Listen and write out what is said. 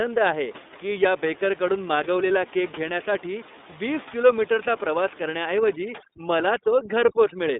आनंद आहे की या बेकरकडून मागवलेला केक घेण्यासाठी वीस किलोमीटरचा प्रवास करण्याऐवजी मला तो घरपोच मिळेल.